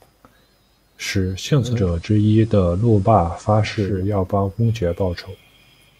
使幸存者之一的路霸发誓要帮公爵报仇。